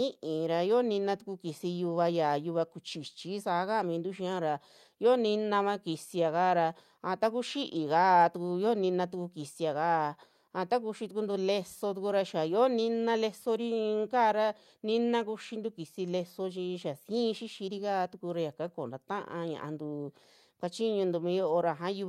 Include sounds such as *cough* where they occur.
ti'i ra, *noise* yo'o nina tuku kisi yuva ya yuva kuchichi *noise* saa kaamintu xia ra, yio ninava kisika ra a ta kuu xi'ika tuku yo'o nina tuku kisia kaa, a ta kuxi tukuntu lesoo tukura xia yoo nina lesori kara nina kuxintu kisi lesoo chi xia si'i xixirika tukura yaka ko'o taata'a ñiantu kachiñuntu mi yo'o ra, aja yuva